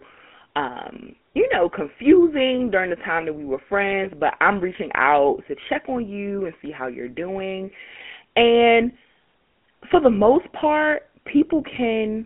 um, you know, confusing during the time that we were friends, but I'm reaching out to check on you and see how you're doing. And for the most part, people can